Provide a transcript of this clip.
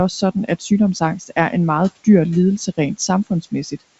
også sådan, at sygdomsangst er en meget dyr lidelse rent samfundsmæssigt.